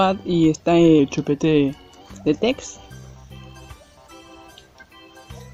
y está el chupete de Tex.